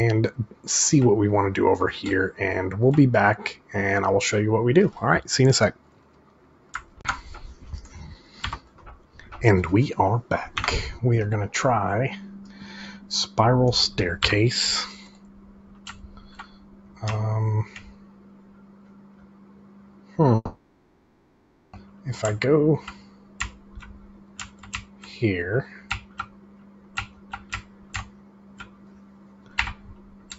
and see what we want to do over here. And we'll be back and I will show you what we do. All right, see you in a sec. And we are back. We are going to try spiral staircase. Um, hmm. If I go here...